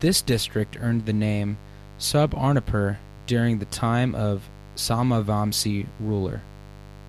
This district earned the name "Subarnapur" during the time of Somavamsi ruler.